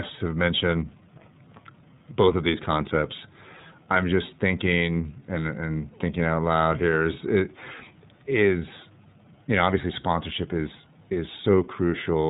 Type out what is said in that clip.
have mentioned both of these concepts. I'm just thinking and and thinking out loud here is it is you know obviously sponsorship is is so crucial